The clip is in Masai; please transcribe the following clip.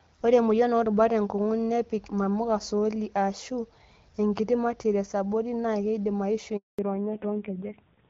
Ore emoyian oorubat tenkung'u, tenipik namuka sooli aashu enkiti matiress abori naa keidim aishu enkironya toonkejek.